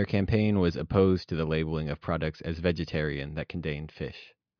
campaign was opposed to the labeling of products as vegetarian that contained fish.